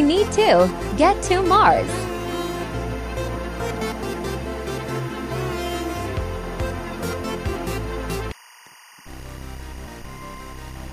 need to get to Mars.